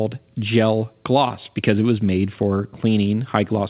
gel gloss because it was made for cleaning high gloss